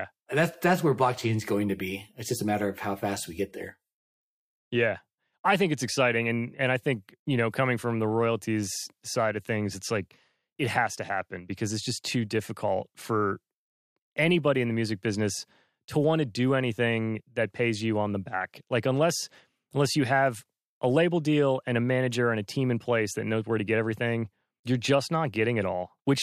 that's that's where blockchain is going to be. It's just a matter of how fast we get there. Yeah. I think it's exciting and and I think, you know, coming from the royalties side of things, it's like it has to happen because it's just too difficult for anybody in the music business to want to do anything that pays you on the back. Like unless unless you have a label deal and a manager and a team in place that knows where to get everything, you're just not getting it all, which